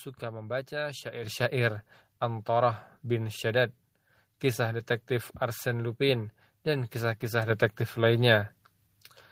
suka membaca syair-syair Antarah bin Syadad, kisah detektif Arsen Lupin, dan kisah-kisah detektif lainnya.